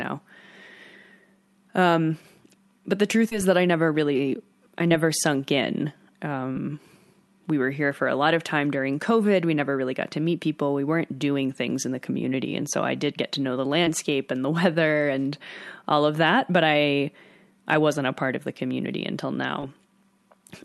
now. Um, but the truth is that I never really, I never sunk in. Um, we were here for a lot of time during COVID. We never really got to meet people. We weren't doing things in the community. And so I did get to know the landscape and the weather and all of that, but I I wasn't a part of the community until now.